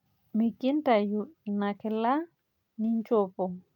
Mikintayu ina kila ninchopo.